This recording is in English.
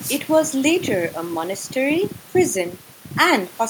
It was later a monastery, prison and